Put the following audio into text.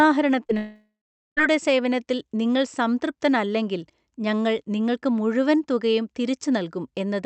ഉദാഹരണത്തിന്, ഞങ്ങളുടെ സേവനത്തിൽ നിങ്ങൾ സംതൃപ്തനല്ലെങ്കിൽ ഞങ്ങൾ നിങ്ങൾക്ക് മുഴുവൻ തുകയും തിരിച്ചുനല്കും എന്നത്